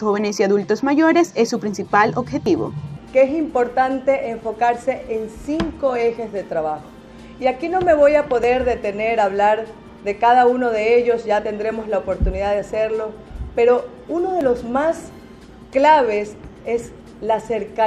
jóvenes y adultos mayores es su principal objetivo que es importante enfocarse en cinco ejes de trabajo. Y aquí no me voy a poder detener a hablar de cada uno de ellos, ya tendremos la oportunidad de hacerlo, pero uno de los más claves es la cercanía